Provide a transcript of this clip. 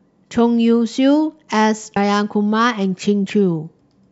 Chong Ying Siew S Jayakumar and Kin Chui